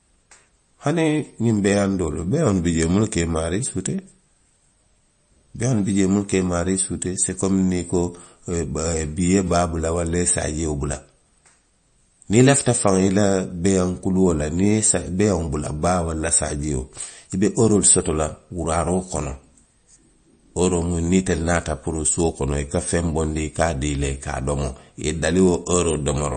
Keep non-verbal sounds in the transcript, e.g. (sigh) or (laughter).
Hani ňiŋ beeyaŋ doolu, beeyaŋolu bi jee le minnu ka i maario suutee. Beeyaŋolu bi jee minnu ka i maario suutee. se komi ninsoo, (hesitation) baa, bee, i ye baa bula, walla i ye saajio bula. Niŋ i lafita faŋ i la beeyaŋ buloo la. niŋ saajio bula. baa, waala saajio. i ooroo le soto la wulaaroo koolaa. ooroo miŋ niŋ itelu naata muruu suo kono, i ka feŋ bondi i ka a dii i la, i ka a domo, i ye dali wo ooroo domoroo